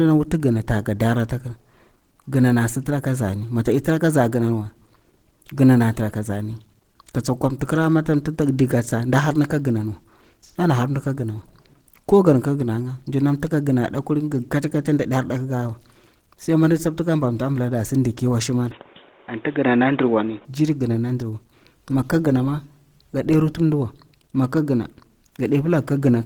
mdina wuti gina ta gadara ta kir ginan asi tra ka zani mi ta di si tra kaza ginanwa ginan a tra ka zani ta tsak kwanti kira ma mi tam mti tak di ga tsa nda harni ka ginanwa nda na har mdi ka ginawa ko gan ka ginanga mjina mti ka ginada kulin ga kaca kaca nda di harda kikawa, gaɗe tello kir ngiwa a kwabi ga hara gina mji ki hara, gina na waci ka barka, sai mindi tsapti ka mbamta kambla dasi ndiki washmari anti gina nandirnuwa jiri gina nandirwa migna ka ginama gade rutum mdiwa mig ka gina gade pila gi ka gina